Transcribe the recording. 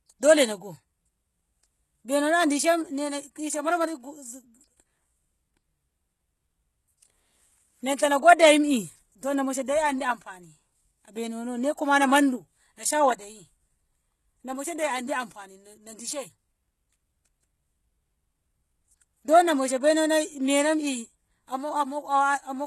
dole nago bei nono a dishe na e' marmarinku na inta nago de'im'i to namoise de'i andin amfani a bei nono nai kumano mandu na sha'awa de'i na moishe dayi andi amfani na dishe daino moishe bei nono menom'e mako-